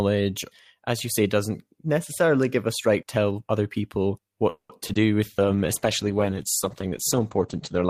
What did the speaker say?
knowledge, as you say, doesn't necessarily give us right to tell other people what to do with them, especially when it's something that's so important to their